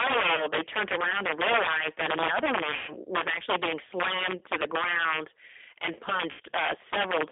follow, they turned around and realized that another man was actually being slammed to the ground and punched uh, several